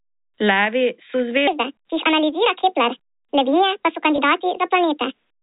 Levi so zvezde, ki jih analizira Kepler, levinje pa so kandidati za planete.